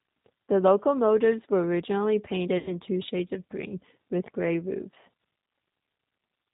The locomotives were originally painted in two shades of green, with grey roofs.